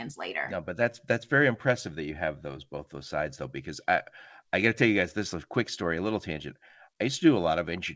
translator. No, but that's that's very impressive that you have those both those sides though, because I I got to tell you guys this is a quick story, a little tangent. I used to do a lot of engineering